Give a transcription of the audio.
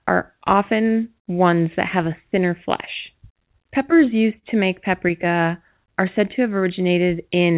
are often ones that have a thinner flesh. Peppers used to make paprika are said to have originated in